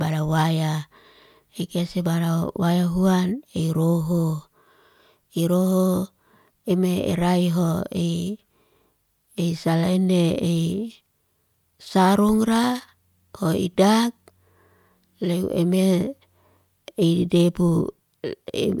balawaya, ikese balawaya huwan, iroho. Iroho ime iroho esalene e sarungra, o idak leu eme idebu